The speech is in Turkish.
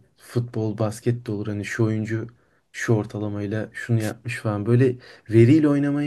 futbol, basket de olur. Hani şu oyuncu şu ortalamayla şunu yapmış falan. Böyle veriyle oynamayı